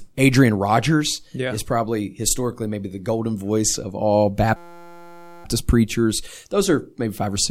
Adrian Rogers yeah. is probably historically maybe the golden voice of all Baptist preachers. Those are maybe five or six